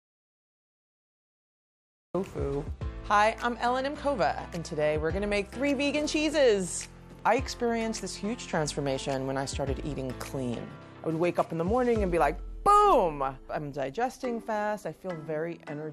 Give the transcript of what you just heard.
interested tofu. Hi, I'm Ellen Imkova, and today we're gonna make three vegan cheeses. I experienced this huge transformation when I started eating clean. I would wake up in the morning and be like, boom! I'm digesting fast, I feel very